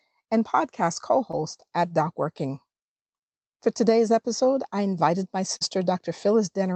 and podcast co host at Doc Working. For today's episode, I invited my sister, Dr. Phyllis Dennery,